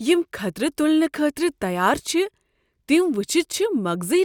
یم خطرٕ تلنہٕ خٲطرٕ تیار چھ تم وٕچھتھ چھ مغزٕے